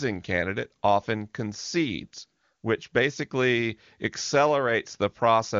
candidate often concedes which basically accelerates the process